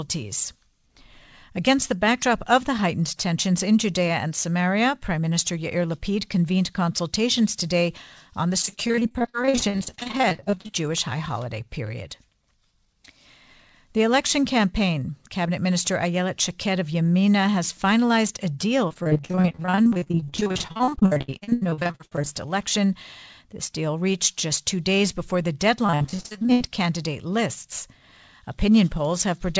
casualties. Against the backdrop of the heightened tensions in Judea and Samaria, Prime Minister Yair Lapid convened consultations today on the security preparations ahead of the Jewish High Holiday period. The election campaign. Cabinet Minister Ayelet Shaked of Yamina has finalized a deal for a joint run with the Jewish Home Party in the November 1st election. This deal reached just two days before the deadline to submit candidate lists. Opinion polls have